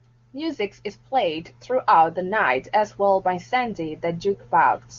Music is played throughout the night as well by Sandy the Jukebox.